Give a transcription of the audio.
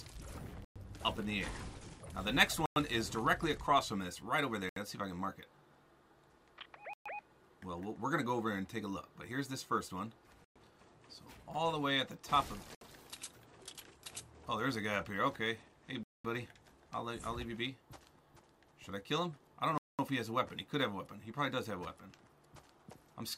up in the air. Now the next one is directly across from this, right over there. Let's see if I can mark it. Well, we're going to go over and take a look. But here's this first one. So all the way at the top of... Oh, there's a guy up here. Okay. Hey, buddy. I'll, let, I'll leave you be. Should I kill him? I don't know if he has a weapon. He could have a weapon. He probably does have a weapon. I'm